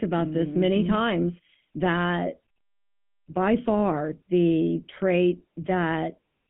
about this mm-hmm. many times that by far the trait that